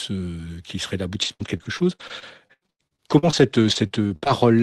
euh, qui serait l'aboutissement de quelque chose. Comment cette, cette parole-là